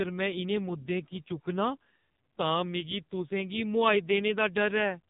में इʼनें मुद्दें गी चुक्कनां तां मिगी तुसें गी मोहाई देने दा डर ऐ।